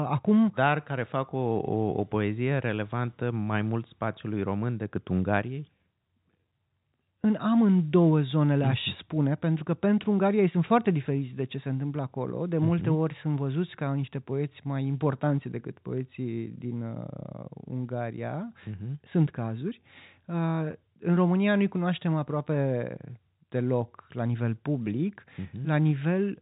acum... Dar care fac o, o, o poezie relevantă mai mult spațiului român decât Ungariei? în amândouă zonele, aș mhm. spune, pentru că pentru Ungaria ei sunt foarte diferiți de ce se întâmplă acolo. De multe mhm. ori sunt văzuți ca niște poeți mai importanți decât poeții din uh, Ungaria. Uh-huh. Sunt cazuri. Uh, în România nu-i cunoaștem aproape deloc la nivel public. Uh-huh. La nivel